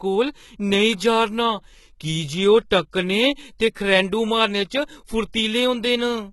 कोल नेईं जा' रना आं की जे ओह् टक्कने ते खरैंढू मारने च फुरतीले होंदे न।